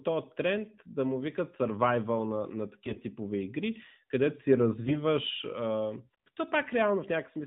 този тренд да му викат survival на, на такива типове игри, където си развиваш. А, то пак реално в някакъв смисъл